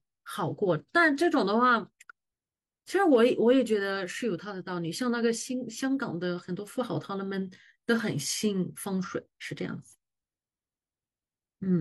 好过。但这种的话，其实我也我也觉得是有它的道理。像那个新香港的很多富豪，他们都很信风水，是这样子。嗯